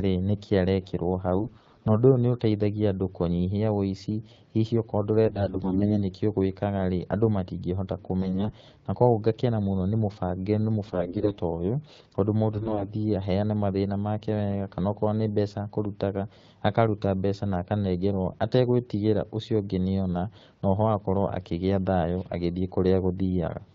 rĩ nĩkĩarekĩrwo hau. Na ũndũ ũyũ nĩ ũteithagia andũ kũnyihia wũici, hihi okorwo ndũrenda andũ mamemney nĩkĩ ũgũĩkaga rĩ, andũ matingĩhota kũmenya, nakuoguo ngakena mũno nĩ mũbangĩre ta ũyũ, tondũ mũndũ no athiĩ aheane mathna make wega, kana okorwo nĩ mbeca ekũrutaga akaruta mbeca na akanengerwo ategwĩtigĩra ũcio ugĩ nĩ ona, oho agakorwo akĩgíĩ thayũ agĩthiĩ kũrĩa agũthiaga.